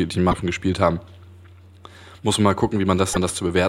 Mannschaften gespielt haben. Muss man mal gucken, wie man das, man das zu bewerten